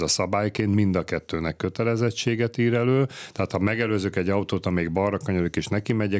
szabályként mind a kettőnek kötelezettséget ír elő, tehát ha megelőzök egy autót, amíg balra kanyarodik és neki megyek,